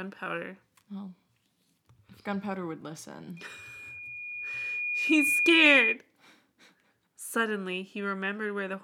gunpowder. Oh. If gunpowder would listen. She's scared. Suddenly, he remembered where the